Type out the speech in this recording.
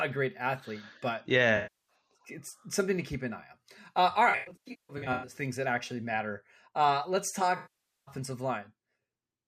a great athlete, but yeah, it's something to keep an eye on. Uh, all right, let's keep moving on to things that actually matter. Uh, let's talk offensive line.